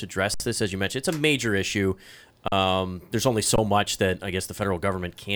address this? As you mentioned, it's a major issue. Um, there's only so much that I guess the federal government can